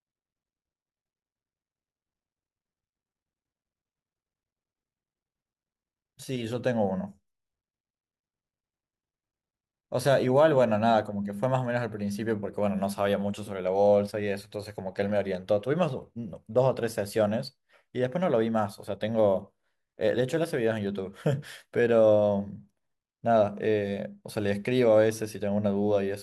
Sí, yo tengo uno. O sea, igual, bueno, nada, como que fue más o menos al principio porque, bueno, no sabía mucho sobre la bolsa y eso, entonces como que él me orientó. Tuvimos do- no, dos o tres sesiones y después no lo vi más, o sea, tengo, eh, de hecho él hace videos en YouTube, pero nada, eh, o sea, le escribo a veces si tengo una duda y eso,